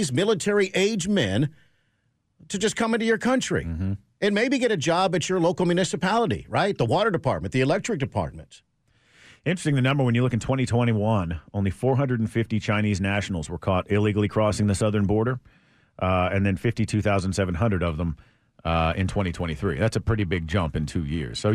military age men to just come into your country mm-hmm. and maybe get a job at your local municipality, right? The water department, the electric department. Interesting the number when you look in 2021, only 450 Chinese nationals were caught illegally crossing the southern border, uh, and then 52,700 of them uh, in 2023. That's a pretty big jump in two years. So